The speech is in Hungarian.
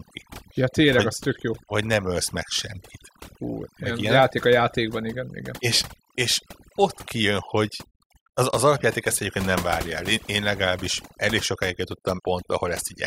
Ja, tényleg, vagy, az tök jó. Vagy nem ölsz meg senkit. Fú, meg ilyen. játék a játékban, igen, igen. És, és ott kijön, hogy az, az alapjáték ezt egyébként nem várja el. Én, én legalábbis elég sokáig tudtam, pont, ahol ezt így